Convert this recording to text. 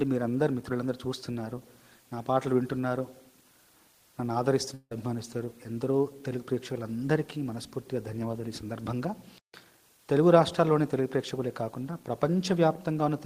మీరందరు మిత్రులందరూ చూస్తున్నారు నా పాటలు వింటున్నారు నన్ను ఆదరిస్తున్నారు అభిమానిస్తారు ఎందరో తెలుగు ప్రేక్షకులందరికీ మనస్ఫూర్తిగా ధన్యవాదాలు ఈ సందర్భంగా తెలుగు రాష్ట్రాల్లోని తెలుగు ప్రేక్షకులే కాకుండా ప్రపంచవ్యాప్తంగా ఉన్న